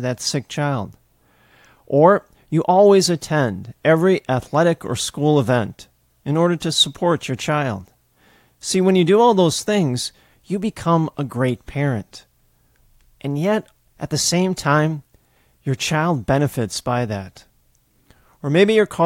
that sick child. Or you always attend every athletic or school event, in order to support your child. See, when you do all those things, you become a great parent. And yet, at the same time, your child benefits by that. Or maybe your